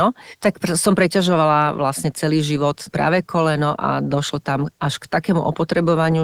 Tak som preťažovala vlastne celý život práve koleno a došlo tam až k takému opotrebovaniu,